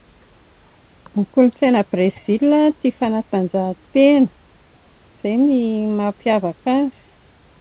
Ny kolotsaina Brezila, tia fanatanjahantena, izay no mampiavaka azy